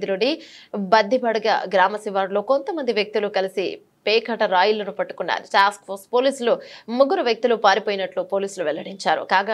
పరిధిలోని బద్దిపడగ గ్రామ శివారులో కొంతమంది వ్యక్తులు కలిసి పేకట రాయిలను పట్టుకున్నారు టాస్క్ ఫోర్స్ పోలీసులు ముగ్గురు వ్యక్తులు పారిపోయినట్లు పోలీసులు వెల్లడించారు కాగా